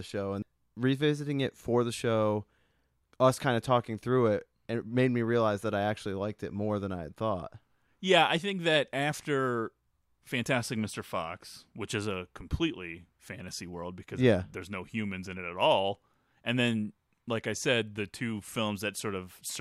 show, and revisiting it for the show us kind of talking through it, it made me realize that I actually liked it more than I had thought. Yeah, I think that after Fantastic Mr. Fox, which is a completely fantasy world because yeah. there's no humans in it at all, and then like I said, the two films that sort of